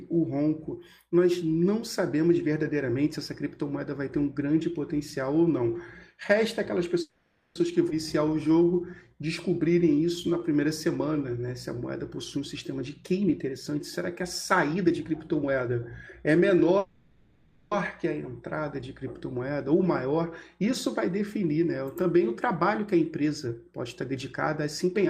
o Ronco, nós não sabemos verdadeiramente se essa criptomoeda vai ter um grande potencial ou não. Resta aquelas pessoas que vão iniciar o jogo descobrirem isso na primeira semana, né? Se a moeda possui um sistema de queima interessante, será que a saída de criptomoeda é menor que a entrada de criptomoeda ou maior? Isso vai definir, né? Também o trabalho que a empresa pode estar dedicada a se empenhar